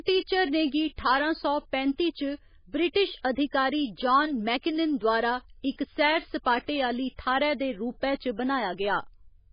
झरने गी ठारां सौ पैंत्ती च ब्रिटिश अधिकारी जान मेकिनन द्वारा इक सैर सपाटे आह्‌ली थाह्‌‌‌रै दे रूपै च बनाया गेआ।